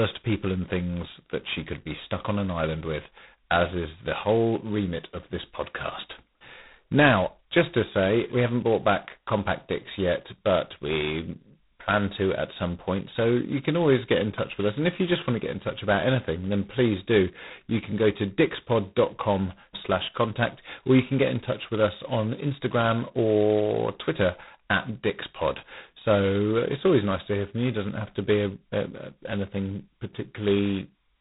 worst people and things that she could be stuck on an island with, as is the whole remit of this podcast. Now, just to say, we haven't brought back compact discs yet, but we plan to at some point. So you can always get in touch with us. And if you just want to get in touch about anything, then please do. You can go to dixpod.com slash contact, or you can get in touch with us on Instagram or Twitter at dixpod. So it's always nice to hear from you. It doesn't have to be a, a, anything particularly